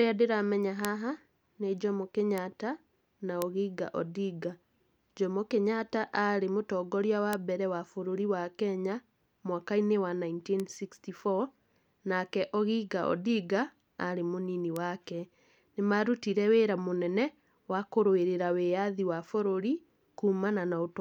Arĩa ndĩramenya haha, nĩ Jomo Kenyatta, na Oginga Ondinga. Jomo Kenyatta arĩ mũtongoria wa mbere wa Kenya, mwaka-inĩ wa Nineteen sixty four, nake Oginga Ondinga, arĩ mũnini wake. Nĩ marutire wĩra mũnene, wa kũrũĩrĩra wĩyathi wa bũrũri, kuumana na